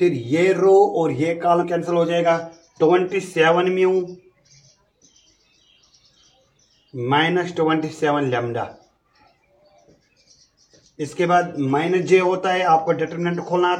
फिर ये रो और ये कॉलम कैंसिल हो जाएगा twenty seven mu minus twenty seven lambda इसके बाद माइनस जे होता है आपको डिटर्मिनेंट खोलना